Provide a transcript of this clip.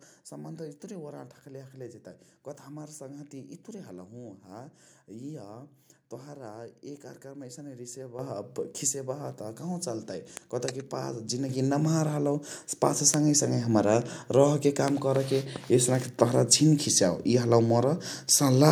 सम्मन्धा इतुरे ओराट हखले हखले जेतइ । कथ हमार सङ्हतिया इतुरे हलहु हा इय तोहरा एकआर्का मा इतुरे खिसियबह कहवा चल्तइ । कतउकी पावल जिन्दगी नम्हर हलउ पछसे सङगही सङगही हमरा रहके काम करके एसनक तोहरा झिन खिसियाउ इ हलउ मोर सल्लाह,